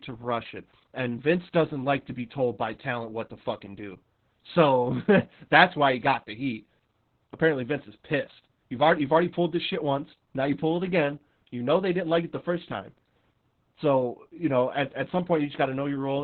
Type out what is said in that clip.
to rush it, and Vince doesn't like to be told by talent what to fucking do. So that's why he got the heat. Apparently Vince is pissed. You've already you've already pulled this shit once. Now you pull it again. You know they didn't like it the first time. So you know, at, at some point you just got to know your role